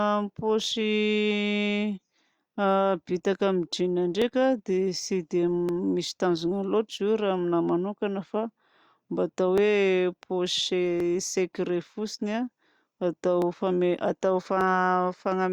amin'ny paosy bitaka amin'ny jean ndraika dia tsy dia misy tanjona loatra izy io raha aminahy manokana fa mba atao hoe paosy secret fotsiny atao